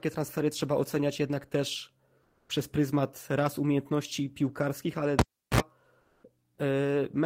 transfery trzeba oceniać jednak też przez pryzmat raz umiejętności piłkarskich, ale yy, e,